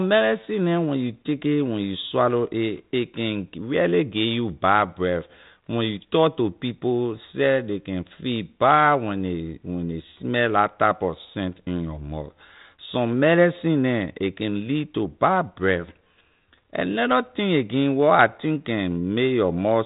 medicine neh when you take a when you swallow a it can really give you bad breath when you tor to people seh ley can feel bad when ley when ley smell la type of scent in your mouth some medicine neh a can lead to bad breath another thing again wor I think can make your mouth